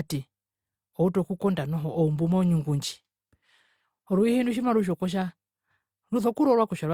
outu okukonda noho oumbu monjungu ndji. Oruihi ndwi tji maru tjokotja rusokurorwa kutja